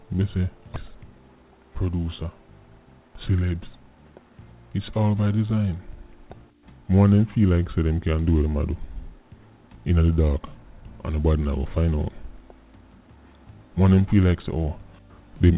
I say artist, producer celebs. It's all by design. One them feel like say them can do what them a do. In the dark. And nobody now will find out. One them feel like say oh, them